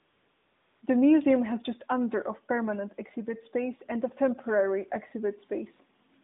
The museum has just under of permanent exhibit space and of temporary exhibit space.